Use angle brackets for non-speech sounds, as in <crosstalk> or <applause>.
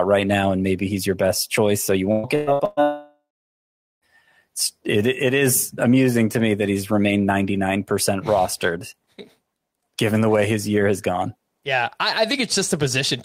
right now and maybe he's your best choice, so you won't give up on it, it is amusing to me that he's remained 99% <laughs> rostered given the way his year has gone. Yeah, I, I think it's just the position